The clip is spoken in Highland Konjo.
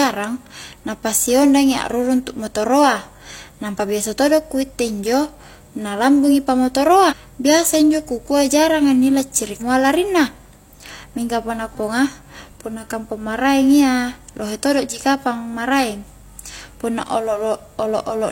jarang na pasi ondangi a'rurung tu' motoro a nampa biasa todo ku utte injo na lambungi pamotoroa, biasa injo ku kua jaranga inni lacciri kamua larinna mingka punna kamponga punna kampong maraeng iya lohe todo ji kapang maraeng punna ololo'-olo'-olo'